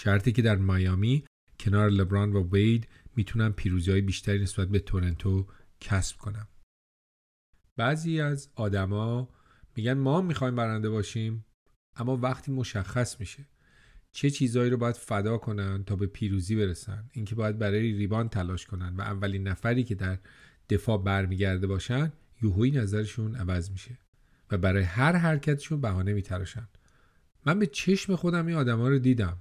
شرطی که در میامی کنار لبران و وید میتونم پیروزی های بیشتری نسبت به تورنتو کسب کنم بعضی از آدما میگن ما میخوایم برنده باشیم اما وقتی مشخص میشه چه چیزهایی رو باید فدا کنن تا به پیروزی برسن اینکه باید برای ریبان تلاش کنن و اولین نفری که در دفاع برمیگرده باشن یوهوی نظرشون عوض میشه و برای هر حرکتشون بهانه میتراشن من به چشم خودم این آدما رو دیدم